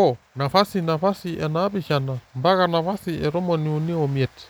napasi napasi e 7 mpaka napasi e 35.